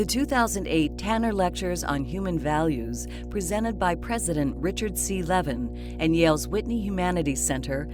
2008 Tanner Lectures on Human Values, presented by President Richard C. Levin and Yale's Whitney Humanities Center,